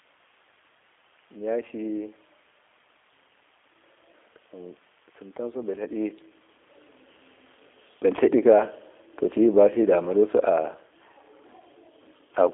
niyashi simtasubatladika tijiba fadarasi a